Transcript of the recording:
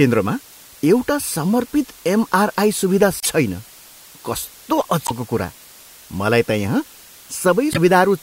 केन्द्रमा एउटा समर्पित एमआरआई सुविधा छैन? कस्तो अचम्मको कुरा! मलाई त यहाँ सबै सुविधाहरू